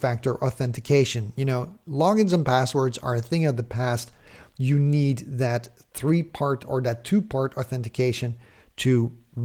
factor authentication. You know, logins and passwords are a thing of the past. You need that three part or that two part authentication to